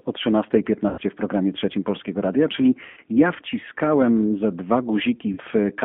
o 13.15 w programie Trzecim Polskiego Radia, czyli ja wciskałem ze dwa guziki w